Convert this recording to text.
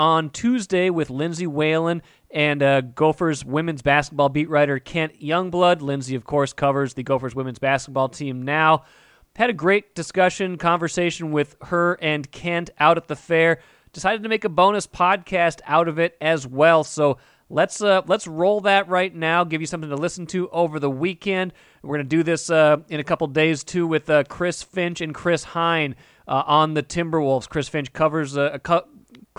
on Tuesday with Lindsay Whalen and uh, Gophers women's basketball beat writer Kent Youngblood. Lindsay, of course, covers the Gophers women's basketball team now. Had a great discussion, conversation with her and Kent out at the fair. Decided to make a bonus podcast out of it as well. So Let's uh, let's roll that right now. Give you something to listen to over the weekend. We're gonna do this uh, in a couple days too with uh, Chris Finch and Chris Hine uh, on the Timberwolves. Chris Finch covers uh, a co-